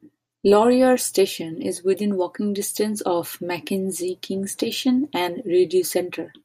Laurier Station is within walking distance of Mackenzie King Station and the Rideau Centre.